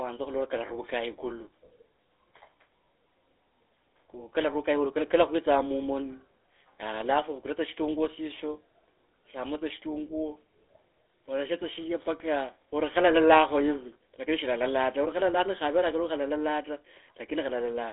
wanze khulola kalaruka ikulu kalakhwitsa mumoni, na alafu vukula tsa shitunguo shisho, ramo tsa shitunguo oleshe tsa shiye mpaka ori khalalelakho hivi lakini shilalala ta orii khalala, khavere akari khalalela ta. Lakini khalalalanga